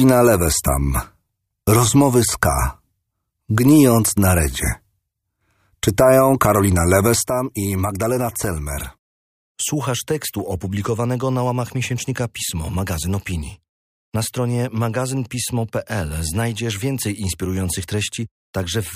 Karolina Lewestam. Rozmowy z K. Gnijąc na redzie. Czytają Karolina Lewestam i Magdalena Celmer. Słuchasz tekstu opublikowanego na łamach miesięcznika Pismo, magazyn opinii. Na stronie magazynpismo.pl znajdziesz więcej inspirujących treści, także w